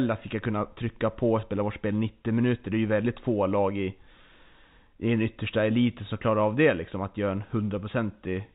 att vi ska kunna trycka på och spela vårt spel 90 minuter. Det är ju väldigt få lag i, i den yttersta eliten som klarar av det, liksom att göra en 100%